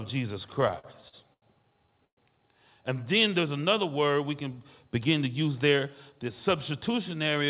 of Jesus Christ. And then there's another word we can begin to use there the substitutionary